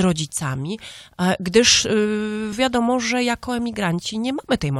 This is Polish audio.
rodzicami, e, gdyż y, wiadomo, że jako emigranci nie mamy tej